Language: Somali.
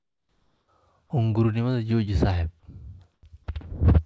Hungurinimada jooji saaxiib.